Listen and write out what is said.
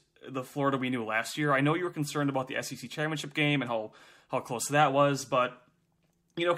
the Florida we knew last year. I know you were concerned about the SEC championship game and how how close that was, but you know,